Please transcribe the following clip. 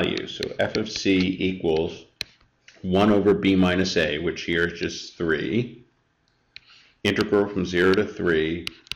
value. So f of c equals 1 over b minus a, which here is just 3, integral from 0 to 3